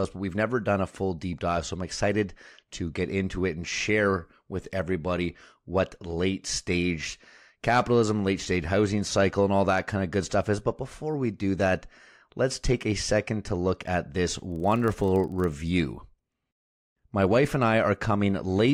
but we've never done a full deep dive. So I'm excited to get into it and share with everybody what late stage capitalism, late stage housing cycle and all that kind of good stuff is. But before we do that, let's take a second to look at this wonderful review. My wife and I are coming late